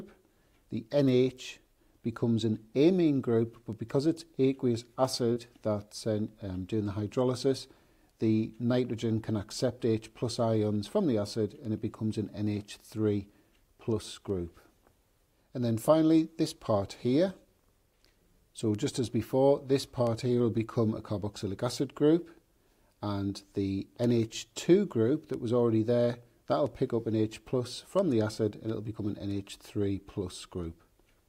The NH becomes an amine group, but because it's aqueous acid that's um, doing the hydrolysis, the nitrogen can accept H plus ions from the acid and it becomes an NH3 plus group. And then finally, this part here. So just as before, this part here will become a carboxylic acid group and the NH2 group that was already there, that'll pick up an H plus from the acid and it'll become an NH3 plus group.